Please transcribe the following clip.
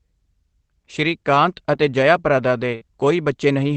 ਸ਼੍ਰੀਕਾਂਤ ਅਤੇ ਜਯਾ ਪ੍ਰਦਾ ਦੇ ਕੋਈ ਬੱਚੇ ਨਹੀਂ